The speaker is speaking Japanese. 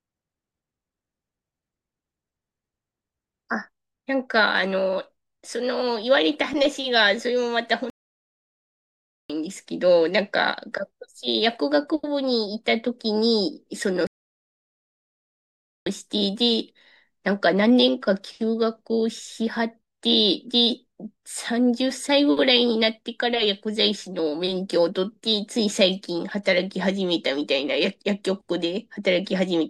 あ、なんか、あの、その、言われた話が、それもまた本んですけど、なんか、学士、薬学部にいた時に、その、して、で、なんか何年か休学をしはって、で、30歳ぐらいになってから薬剤師の免許を取って、つい最近働き始めたみたいな、薬、薬局で働き始め